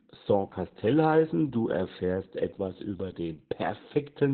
Saint Castel heißen. Du erfährst etwas über den perfekten